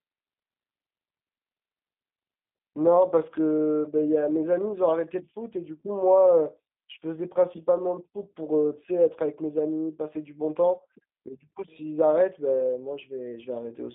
non, parce que bah, il y a mes amis, ils ont arrêté le foot. Et du coup, moi, euh, je faisais principalement le foot pour euh, tu sais, être avec mes amis, passer du bon temps. Mais du coup, s'ils arrêtent, ben moi, je vais, je vais arrêter